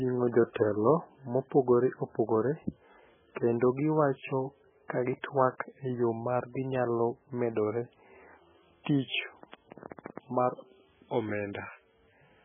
oting'o jotelo mopogore opogore kendo giwacho ka gitwak e yo mar ginyalo medore tich mar omenda.